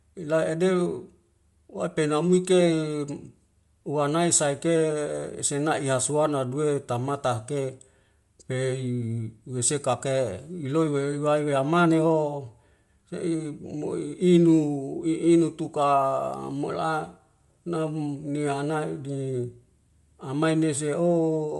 ila'e dew wapena muik ke wanai saike sena'yaswana duwe tamatah ke pei wesekake iloi wewe wai e yamani ho se'i umu i'inu i inu tuka mala nam nihanai'di amainese'o